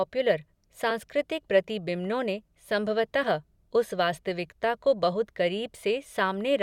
popular, सांस्कृतिक प्रतिबिम्नों ने, संभवतः, उस वास्तविकता को बहुत करीब से सामने